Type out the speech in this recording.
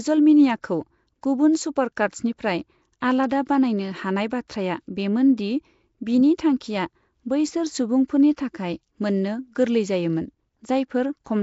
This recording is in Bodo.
रेसलमेनियाखौ गुबुन सुपारकार्ड्सनिफ्राय आलादा बानायनो हानाय बाथ्राया बेमोन दि बिनि थांखिया बैसोर सुबुंफोरनि थाखाय मोन्नो गोरलै जायोमोन, जायफोरा